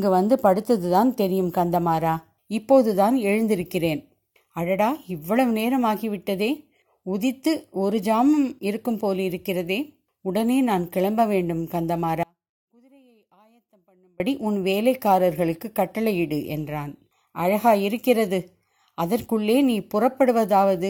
வந்து படுத்ததுதான் தெரியும் கந்தமாறா இப்போதுதான் எழுந்திருக்கிறேன் அடடா இவ்வளவு நேரமாகிவிட்டதே உதித்து ஒரு ஜாமம் இருக்கும் போல் இருக்கிறதே உடனே நான் கிளம்ப வேண்டும் கந்தமாறா பண்ணும்படி உன் வேலைக்காரர்களுக்கு கட்டளையிடு என்றான் அழகா இருக்கிறது அதற்குள்ளே நீ புறப்படுவதாவது